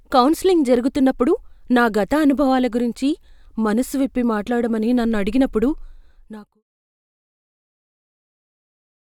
Counselling జరుగుతున్నప్పుడు నా గత అనుభవాల గురించి మనసు విప్పి మాట్లాడమని నన్ను అడిగినప్పుడు నాకు రక్షణ, మరుగు లేన్నట్టు అనిపిస్తుంది.